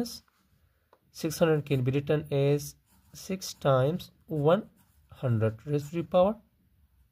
600 can be written as 6 times 100 raised to the power